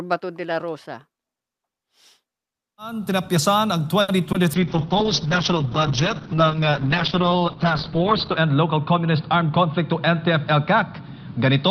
de la Rosa. Tinapyasan ang 2023 proposed national budget ng uh, National Task Force to End Local Communist Armed Conflict o NTF-LCAC. Ganito,